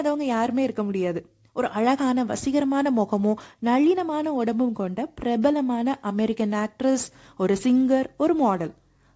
தெரியாதவங்க யாருமே இருக்க முடியாது ஒரு அழகான வசீகரமான முகமும் நளினமான உடம்பும் கொண்ட பிரபலமான அமெரிக்கன் ஆக்ட்ரஸ் ஒரு சிங்கர் ஒரு மாடல்